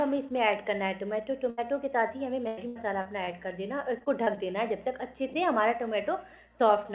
हमें इसमें ऐड करना है टोमेटो टोमेटो के साथ ही हमें मैगी मसाला अपना ऐड कर देना और इसको ढक देना है जब तक अच्छे से हमारा टोमेटो सॉफ्ट ना